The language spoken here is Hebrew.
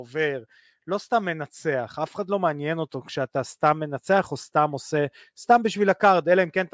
עובר, לא סתם מנצח, אף אחד לא מעניין אותו כשאתה סתם מנצח או סתם עושה, סתם בשביל הקארד, אלא אם כן אתה